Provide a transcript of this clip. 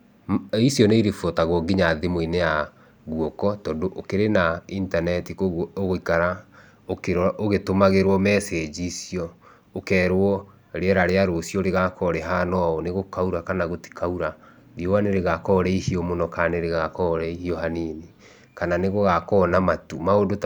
icio nĩ igũbuatagwo kinya thimũ-inĩ ya guoko tondũ gũkĩrĩ na itaneti kũu ũgũikara ũgĩtũmagĩrwo mecanji ici ũkerwo rĩera rĩa rũciũ rĩgakorwo rĩhana ũũ, nĩgũkaura kana gũtikaura, riũa nĩrĩgakorwo rĩ igiũ mũno kana nĩ rĩgakorwo rĩ ihiũ hanini, kana nĩ gũgakorwo na matu. Maũndũ ta